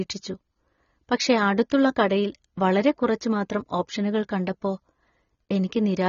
പ്രതീക്ഷിച്ചു, പക്ഷേ അടുത്തുള്ള കടയിൽ വളരെ കുറച്ച് മാത്രം ഓപ്ഷനുകൾ കണ്ടപ്പോ എനിക്ക്